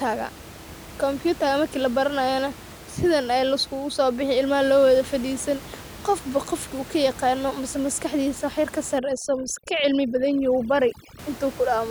Kombiyuutarkana marka la baranayo, sidaan ayaa loo isugu soo baxaa oo loo wada fadhiistaa. Qof walba qofka uu ka yaqaan badan yahay ama maskaxdiisa ka sarreeyso, ama uu cilmi badan leeyahay, ayuu baraa inta uu ku dhammeeyo.